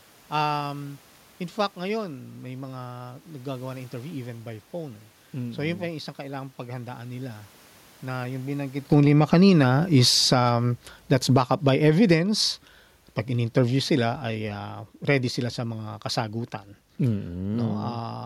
um In fact, ngayon, may mga naggagawa ng interview even by phone. Eh. Mm-hmm. So, yun pa yung isang kailangang paghandaan nila na yung binanggit kong lima kanina is um, that's backed up by evidence. Pag in-interview sila, ay uh, ready sila sa mga kasagutan. Mm-hmm. No, uh,